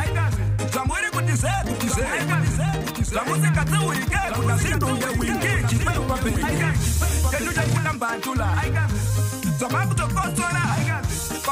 zvamuri kutize kutize zvamusika dziuike kuda zvidunge wingi chipepabeke chenyu chekuda mbatula zvamakutokosora